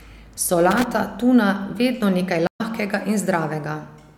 Solata, tuna, vedno nekaj lahkega in zdravega.